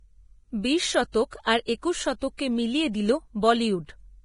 বিশ শতক, আর একূশ শতককে মিলিয়ে দিল, বলিউড